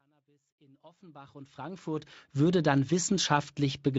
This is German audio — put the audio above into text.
Cannabis in Offenbach und Frankfurt würde dann wissenschaftlich